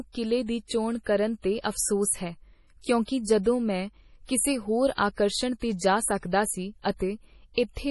ਕਿਲ੍ਹੇ ਦੀ ਚੋਣ ਕਰਨ 'ਤੇ ਅਫ਼ਸੋਸ ਹੈ, ਕਿਉਂਕਿ ਜਦੋਂ ਮੈਂ ਕਿਸੇ ਹੋਰ ਆਕਰਸ਼ਣ 'ਤੇ ਜਾ ਸਕਦਾ ਸੀ ਅਤੇ ਇੱਥੇ